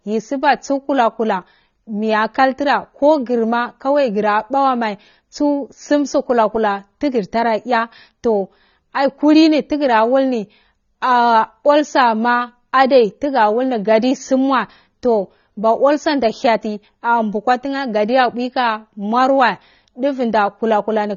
yi suba tun kula kula mia kaltura ko gurma gurda ba mai tsu sum sur kula kula tugur tara ya ai kulmi tugurada wul ni al uleerma adi tuga wul ni kadi sum wai to ba uleernda yati to ambutatina tuga mwar wai duvi ni kulatulani